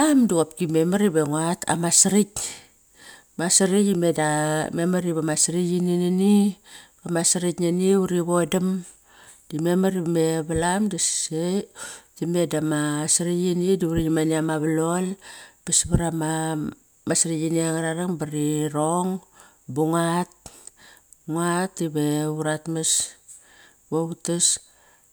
valam diqopki memar iva nguat ama srakt. Ma sarakt imeda memar iva ma sarakt ini nini, ma sarakt nani, uri vodam di memar iva mavalam. Dime dama sarakt ini da uri nam nani ama valol ba sava ma sarakt ini angar rarang ba ri ang ba nguar, nguat ive urat mas iva utas.